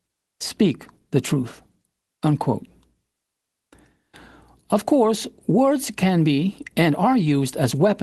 Speak the truth. Unquote. Of course, words can be and are used as weapons